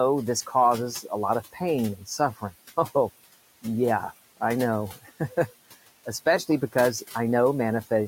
know, this causes a lot of pain and suffering. Oh, yeah, I know. Especially because I know